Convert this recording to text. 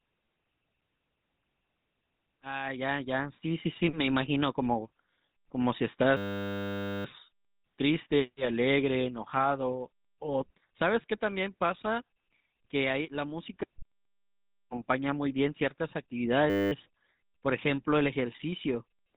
Ah, ya, ya. Sí, sí, sí, me imagino como, como si estás triste, alegre, enojado o ¿sabes qué también pasa? que hay la música acompaña muy bien ciertas actividades. Por ejemplo, el ejercicio,